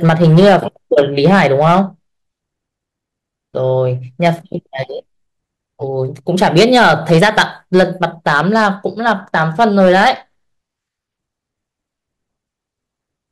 mặt hình như là phim của Lý Hải đúng không? Rồi, nhà phim đấy. Ôi, cũng chả biết nhờ, thấy ra tạ, lật mặt tám là cũng là 8 phần rồi đấy.